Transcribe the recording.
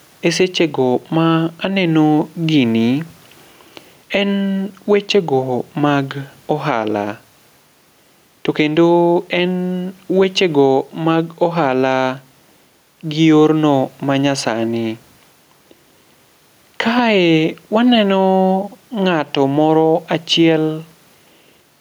e seche go ma aneno gini, en weche go mag ohala. To kendo en wechego mag ohala gi yorno manyasani. Kae waneno mg'ato moro achiel